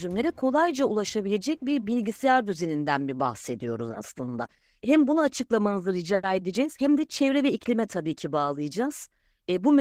çözümlere kolayca ulaşabilecek bir bilgisayar düzeninden bir bahsediyoruz aslında. Hem bunu açıklamanızı rica edeceğiz hem de çevre ve iklime tabii ki bağlayacağız. E, bu